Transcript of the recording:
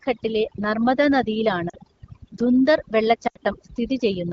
ഭേദഘട്ടിലെ നർമ്മദ നദിയിലാണ് ധുന്ദർ വെള്ളച്ചാട്ടം സ്ഥിതി ചെയ്യുന്നത്.